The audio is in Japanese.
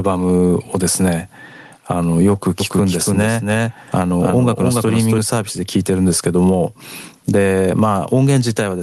バムをですねあのよく聞くんですねあの音楽のストリーミングサービスで聴いてるんですけどもでまあ音源自体はで